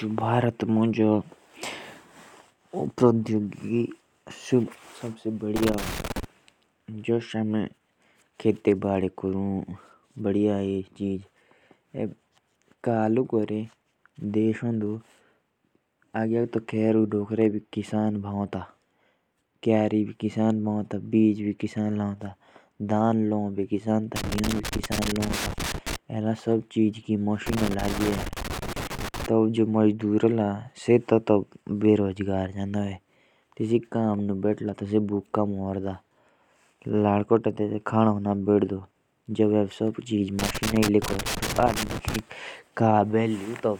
अभी जो अगर खेतों में गेहूं होरे तो उनको काटने के लिए मशीन आ गई ह। और पहले सारा काम आदमी करते थे। और इससे आदमी और बेरोजगार हो गया ह।